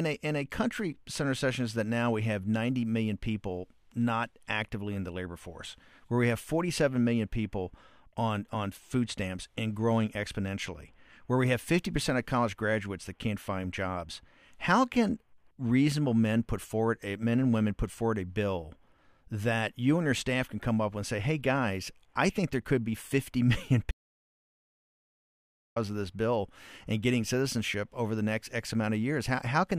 a in a country Senator Sessions that now we have 90 million people not actively in the labor force, where we have 47 million people on on food stamps and growing exponentially, where we have 50% of college graduates that can't find jobs. How can reasonable men put forward a, men and women put forward a bill that you and your staff can come up and say, hey guys, I think there could be 50 million because of this bill and getting citizenship over the next X amount of years. How, how can